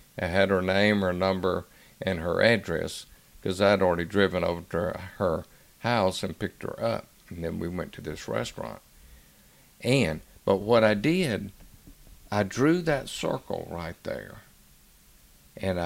I had her name, her number, and her address because I'd already driven over to her house and picked her up. And then we went to this restaurant. And, but what I did, I drew that circle right there and